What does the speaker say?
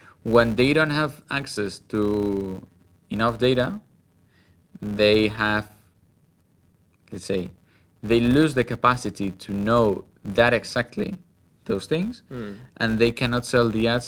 When they don't have access to enough data, they have, let's say, they lose the capacity to know that exactly those things mm. and they cannot sell the ads